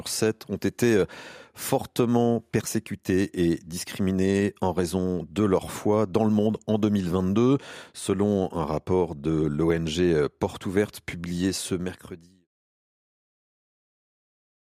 sept, ont été euh, fortement persécutés et discriminés en raison de leur foi dans le monde en 2022, selon un rapport de l'ONG euh, Porte Ouverte publié ce mercredi 18 euh, janvier. Cette, cette ONG